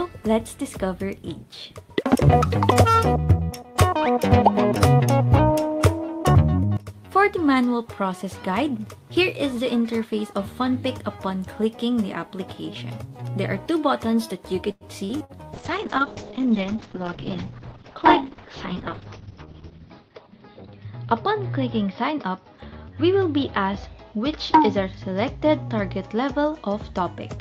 let's discover each for the manual process guide, here is the interface of FunPik upon clicking the application. There are two buttons that you could see, sign up and then log in. Click sign up. Upon clicking sign up, we will be asked which is our selected target level of TOPIK.